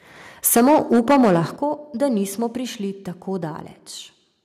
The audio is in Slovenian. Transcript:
Samo upamo lahko, da nismo prišli tako daleč.